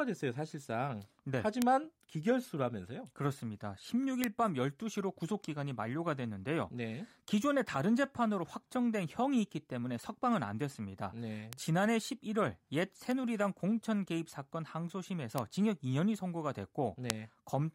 됐어요, 사실상. 네. 하지만 기결수라면서요? 그렇습니다. 16일 밤 12시로 구속 기간이 만료가 됐는데요. 네. 기존의 다른 재판으로 확정된 형이 있기 때문에 석방은 안 됐습니다. 네. 지난해 11월 옛 새누리당 공천 개입 사건 항소심에서 징역 2년이 선고가 됐고 네.